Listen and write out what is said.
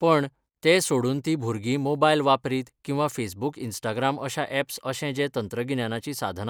पण, तें सोडून तीं भुरगीं मोबायल वापरीत किंवा फेसबुक इन्स्टाग्राम अश्या ऍप्स अशें जें तंत्रगिन्यानाची साधनां